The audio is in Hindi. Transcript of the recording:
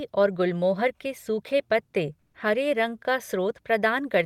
और गुलमोहर के सूखे पत्ते हरे रंग का स्रोत प्रदान